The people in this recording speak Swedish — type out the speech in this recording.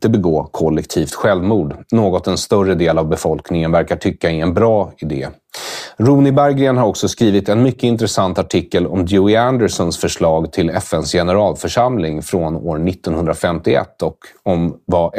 begå kollektivt självmord, något en större del av befolkningen verkar tycka är en bra idé. Roni Berggren har också skrivit en mycket intressant artikel om Dewey Andersons förslag till FNs generalförsamling från år 1951 och om vad